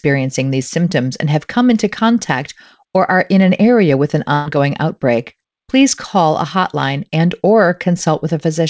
experiencing these symptoms and have come into contact or are in an area with an ongoing outbreak, please call a hotline and or consult with a physician.